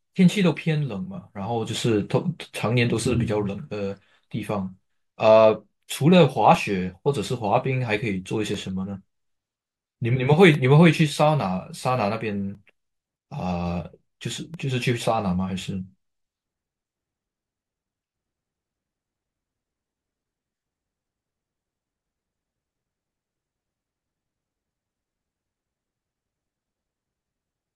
天气都偏冷嘛，然后就是通常年都是比较冷的地方啊。除了滑雪或者是滑冰，还可以做一些什么呢？你们你们会你们会去桑拿桑拿那边啊，就是就是去桑拿吗？还是？